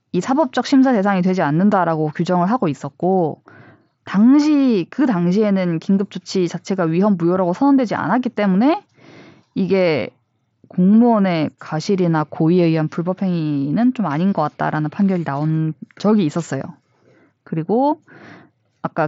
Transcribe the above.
이 사법적 심사 대상이 되지 않는다라고 규정을 하고 있었고 당시 그 당시에는 긴급 조치 자체가 위헌 무효라고 선언되지 않았기 때문에 이게 공무원의 과실이나 고의에 의한 불법 행위는 좀 아닌 것 같다라는 판결이 나온 적이 있었어요. 그리고 아까